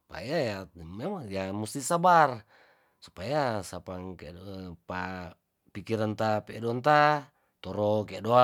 payayat ya memang ya musti sabar supaya sapangke pa pikiran ta pedonta toro ke'